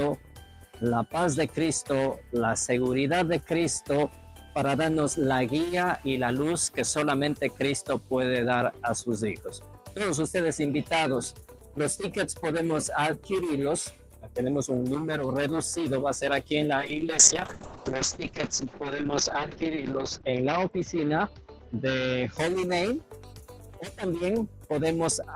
la paz de Cristo, la seguridad de Cristo, para darnos la guía y la luz que solamente Cristo puede dar a sus hijos. Todos ustedes invitados, los tickets podemos adquirirlos, tenemos un número reducido, va a ser aquí en la iglesia, los tickets podemos adquirirlos en la oficina de Holy Name o también podemos